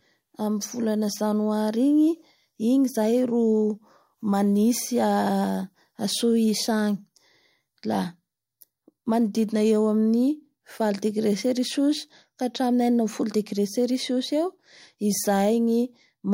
Amin'ny volana janoary igny amin'igny zay ro manitsy ny a Soisa agny la manodididna eo amin'ny valo degré sericuska hatramin'ny enina ambin'ny folo degré sericus eo izay ngy